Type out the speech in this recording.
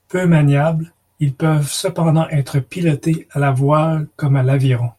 Peu maniables, ils peuvent cependant être pilotés à la voile comme à l’aviron.